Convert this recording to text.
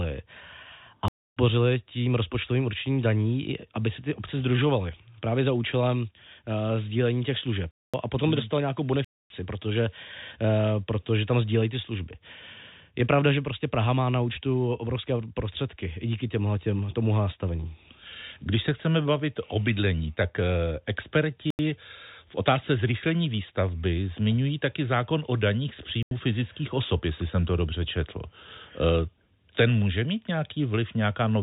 a podpořili tím rozpočtovým určením daní, aby se ty obce združovaly právě za účelem uh, sdílení těch služeb. A potom by hmm. dostal nějakou bonifikaci, protože, uh, protože tam sdílejí ty služby. Je pravda, že prostě Praha má na účtu obrovské prostředky i díky těmhle těm, tomu nastavení. Když se chceme bavit o bydlení, tak eh, experti v otázce zrychlení výstavby zmiňují taky zákon o daních z příjmů fyzických osob, jestli jsem to dobře četl. Ten může mít nějaký vliv, nějaká